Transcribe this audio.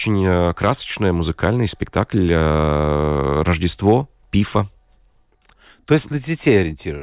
очень э, красочный музыкальный спектакль э, «Рождество Пифа». То есть на детей ориентируешься?